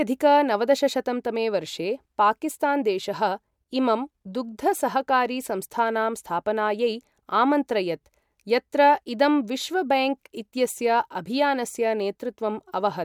नवदशशतं तमे वर्षे पाकिस्तान् देशः इमं दुग्धसहकारि संस्थानां स्थापनायै आमन्त्रयत्, यत्र इदं विश्व बैङ्क् इत्यस्य अभियानस्य नेतृत्वम् अवहत्।